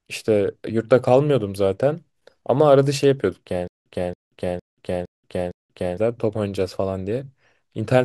İşte yurtta kalmıyordum zaten. Ama arada şey yapıyorduk yani. evden top oynayacağız falan diye. İnternet